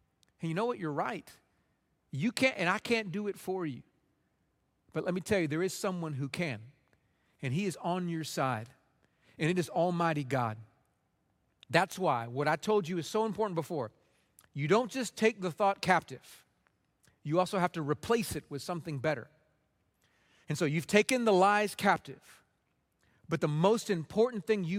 And you know what? You're right. You can't, and I can't do it for you. But let me tell you, there is someone who can, and he is on your side, and it is Almighty God. That's why what I told you is so important before. You don't just take the thought captive, you also have to replace it with something better. And so you've taken the lies captive, but the most important thing you